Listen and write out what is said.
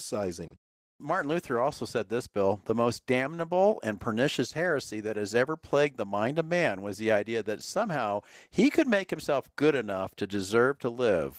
criticizing. Martin Luther also said this, Bill the most damnable and pernicious heresy that has ever plagued the mind of man was the idea that somehow he could make himself good enough to deserve to live